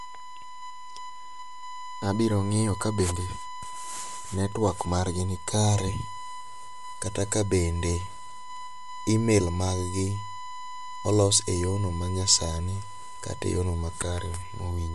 Abiro ng'iyo ka bende network margi nikare kata ka bende email mag gi olos eyor no manyasani kata e yor no makare mowinjore.